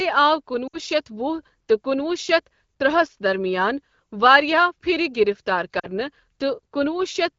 آو کُنوُہ شیتھ وُہ تہٕ کُنوُہ شیتھ ترٛہہَس درمیان واریاہہِ پھرِ گرفتار کَرنہٕ تہٕ کُنوُہ شیتھ